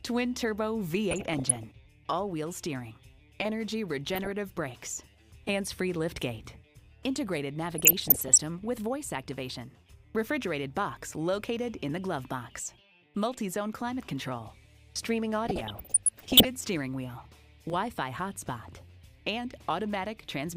Twin turbo V8 engine, all-wheel steering, energy regenerative brakes, hands-free liftgate, integrated navigation system with voice activation, refrigerated box located in the glove box, multi-zone climate control, streaming audio, heated steering wheel, Wi Fi hotspot, and automatic